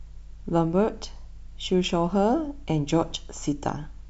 Lambert Siew Shaw Her and George Sita